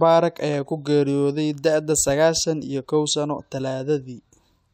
Mubaarak ayaa ku geeriyooday da’da sagashan iyo koow sano Talaadadii.